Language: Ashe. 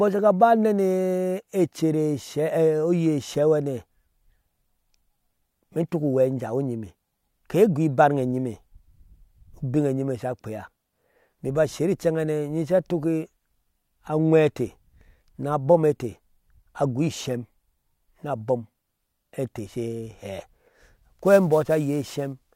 shiga aba anɛnɛ ear eshee, oye esheka hane, imee in tuk unwɛɛ in jawinyi me, inte egoo ibanŋe enyime ubiu enyi sha kpea, mi ba sher incɛŋ hanei nisha atukihe aŋwɛɛ e inteni abom einte, agoo ishem ni abom ete she hɛɛ akoi